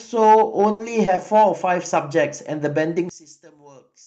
also only have four or five subjects and the banding system works